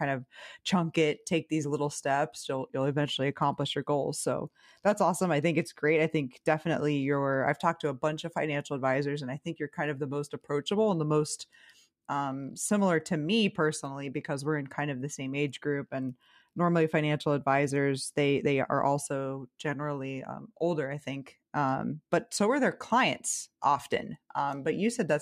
kind of chunk it, take these little steps, you'll you'll eventually accomplish your goals. So that's awesome. I think it's great. I think definitely you're I've talked to a bunch of financial advisors and I think you're kind of the most approachable and the most um, similar to me personally because we're in kind of the same age group and normally financial advisors they they are also generally um, older i think um, but so are their clients often um, but you said that's